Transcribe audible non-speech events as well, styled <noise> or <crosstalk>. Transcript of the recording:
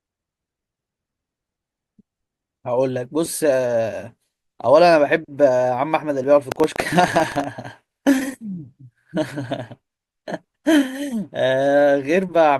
هقول لك بص آه اولا انا بحب آه، عم احمد اللي بيقعد في الكشك <laughs> <laughs> آه غير بقى يا